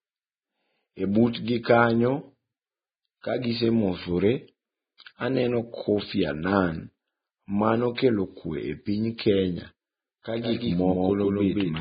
E butgi kanyo kagisemosore aneno Kofi Anan, manokelo kwe e piny Kenya kagikmoko nobet